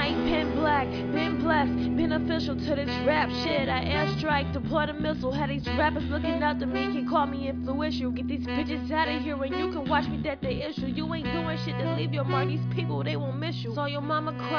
I ain't been black, been blessed, been official to this rap shit. I airstrike, deploy the missile, had these rappers looking up to me, can call me influential. Get these bitches out of here and you can watch me that the issue. You ain't doing shit to leave your mark, these people, they won't miss you. Saw your mama